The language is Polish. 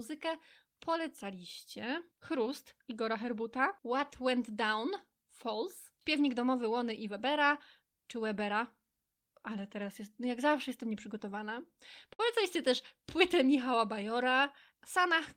muzykę, polecaliście Chrust Igora Herbuta, What Went Down, Falls, Piewnik Domowy Łony i Webera, czy Webera, ale teraz jest, no jak zawsze jestem nieprzygotowana. Polecaliście też płytę Michała Bajora, Sanach